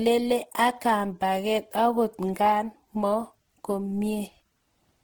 telele ak kambaket akot ngan mo komie